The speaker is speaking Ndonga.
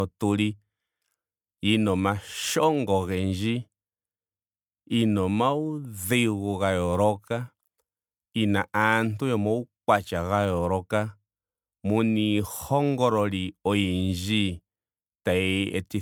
tuli yina omashongo ogendji. yina omaudhigu ga yooloka. yina aantu yomaukwatya ga yooloka. muna iihongololi oyindji. tayi etitha